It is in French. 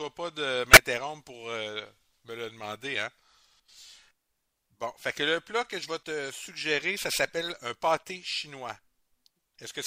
pas de m'interrompre pour euh, me le demander. Hein? Bon, fait que le plat que je vais te suggérer, ça s'appelle un pâté chinois. Est-ce que